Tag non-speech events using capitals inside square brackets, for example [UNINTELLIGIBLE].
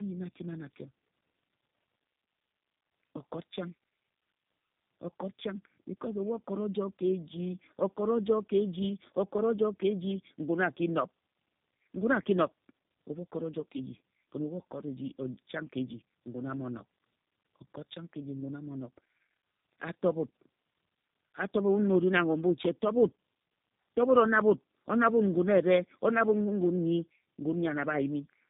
obhi na a tima na atem. okot chang [UNINTELLIGIBLE] bicos ebhu okot o joe ka eji. okot a joe ka eji ngun a ki nb ngun a ki nob ebhu okot a joe ka eji. ken ebhu okot chang ka eji ngun amo nob. a tob wut wun mma o ri wun ago mba-ochi a tob wut o nabhe wun ngun eyere a nabhe ngun nnyi ngun nnyi a nabhe a yimi. etek e bhip